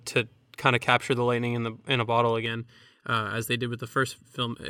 to kind of capture the lightning in the in a bottle again. Uh, as they did with the first film, at